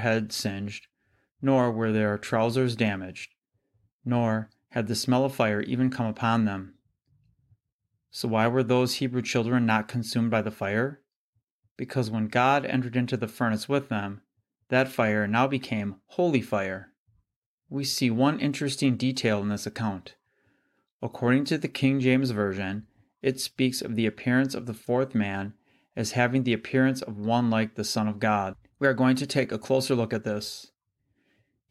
heads singed, nor were their trousers damaged, nor had the smell of fire even come upon them. So, why were those Hebrew children not consumed by the fire? Because when God entered into the furnace with them, that fire now became holy fire. We see one interesting detail in this account. According to the King James Version, it speaks of the appearance of the fourth man as having the appearance of one like the Son of God. We are going to take a closer look at this.